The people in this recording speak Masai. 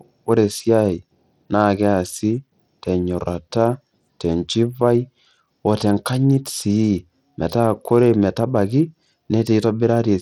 ore esiai naa keasi tenyorrata, tenchipai o tenkayit sii metaa kore metabaiki netaa eitobirari